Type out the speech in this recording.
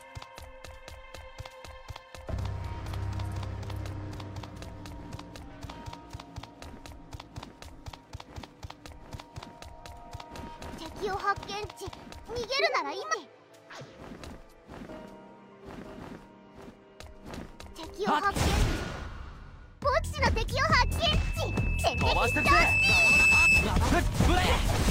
を発見ち逃げるなら今ぶっべ